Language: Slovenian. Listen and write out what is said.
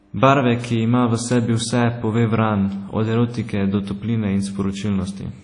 Barve, ki ima v sebi vse, pove Vran, od erotike do topline in sporočilnosti.